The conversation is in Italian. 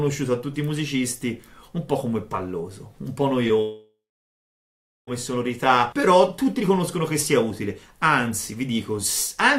riconosciuto a tutti i musicisti un po' come palloso, un po' noioso, come sonorità, però tutti riconoscono che sia utile. Anzi, vi dico, anche